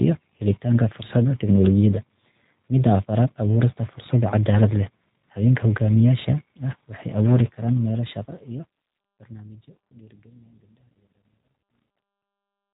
iyo helitaanka fursadaha teknolojiyadda. 4. Abuurista Fursado Caddaalad Leh: Haweenka hoggaamiyeyaasha ah waxay abuuri karaan meelo shaqo iyo barnaamijyo ku dhiirrigeliya gabdhaha iyo dhalinyarada inay bartaan xirfadaha